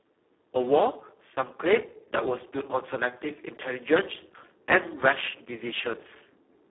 a war some claim that was built on selective intelligence and rash decisions